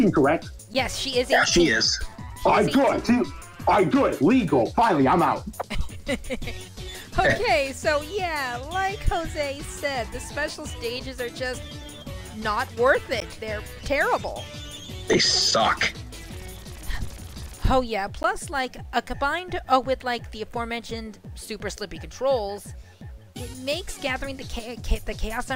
correct? Yes, she is. 18. Yeah, she is. I do it. I do it. Legal. Finally, I'm out okay, so yeah, like Jose said, the special stages are just not worth it. They're terrible. They suck. Oh yeah, plus like a combined oh with like the aforementioned super slippy controls, it makes gathering the, cha the chaos